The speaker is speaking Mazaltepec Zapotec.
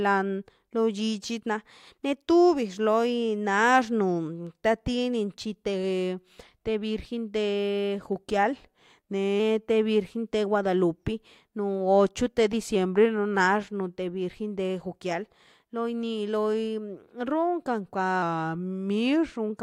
lan lo llichi na netu nix loi nax no tetini chi te te virgen te juquial te virgen te guadalupi no ocho de diciembre no nax no te virgen de juquial loi ni loi runkan kan mix nunca